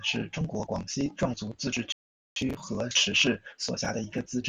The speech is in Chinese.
是中国广西壮族自治区河池市所辖的一个自治